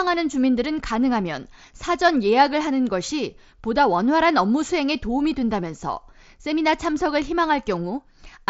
희망하는 주민들은 가능하면 사전 예약을 하는 것이 보다 원활한 업무 수행에 도움이 된다면서 세미나 참석을 희망할 경우